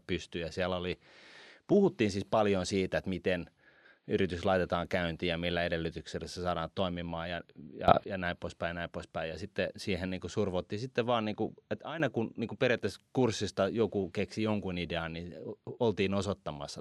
pystyyn. Ja siellä oli, puhuttiin siis paljon siitä, että miten yritys laitetaan käyntiin ja millä edellytyksellä se saadaan toimimaan ja, ja, ja näin poispäin ja näin poispäin. Ja sitten siihen niin survottiin sitten vaan, niin kuin, että aina kun niin kuin periaatteessa kurssista joku keksi jonkun idean, niin oltiin osoittamassa